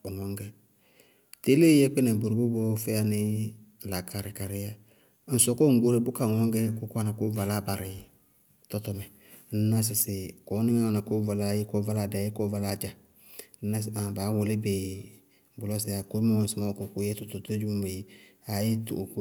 ŋwɛ ŋñgɛ. Teelée yɛ kpínɛ bʋrʋ bʋbɔɔɔ fɛyá ní laákaarɩ karɩíyá. Ŋ sɔkɔ ŋ goóre bʋká ŋñgɛ kʋkɔɔ wáana kʋʋ valá barɩ tɔtɔmɛ, ŋñ ná sɩsɩ kɔɔníŋɛɛ wáana kʋʋ valáááyé, kɔɔ valáa dɛ, kɔɔ valáa dza. Ŋñ ná sɩ baá wʋlí bɩ bʋlɔ ŋsɩmɔɔ koyémɔɔ wɛ bʋwɛ bʋʋ yɛ tɔtɔtɔ toémɔ mɛ, ayéé to